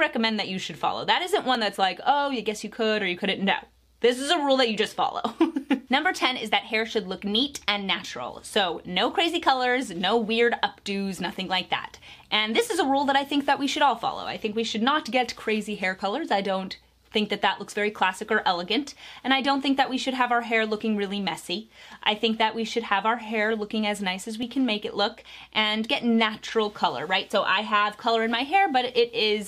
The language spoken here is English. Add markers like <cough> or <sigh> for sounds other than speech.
recommend that you should follow. That isn't one that's like, oh, you guess you could or you couldn't. No, this is a rule that you just follow. <laughs> Number 10 is that hair should look neat and natural. So no crazy colors, no weird updos, nothing like that. And this is a rule that I think that we should all follow. I think we should not get crazy hair colors. I don't think that that looks very classic or elegant, and I don't think that we should have our hair looking really messy. I think that we should have our hair looking as nice as we can make it look and get natural color, right? So I have color in my hair, but it is,